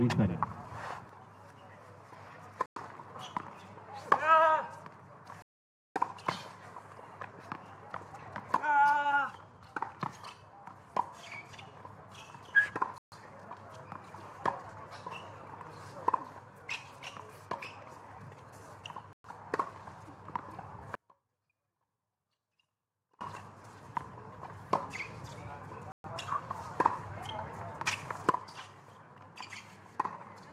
seconds.